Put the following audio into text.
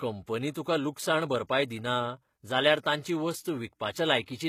company तुका लुकसाण भरपाय दिना जाल्यार तांची वस्त विकपाच्या लायकीची